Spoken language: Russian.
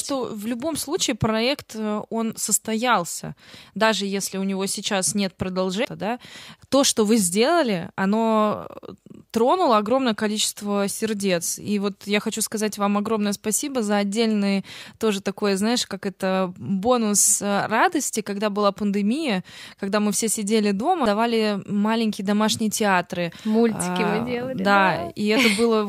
что в любом случае проект, э, он состоялся. Даже если у него сейчас нет продолжения что, да, то, что вы сделали, оно э, тронуло огромное количество сердец. И вот я хочу сказать вам огромное спасибо за отдельный тоже такой, знаешь, как это бонус э, радости, когда была пандемия, когда мы все сидели дома, создавали маленькие домашние театры. Мультики а, мы делали. Да, да. и это было,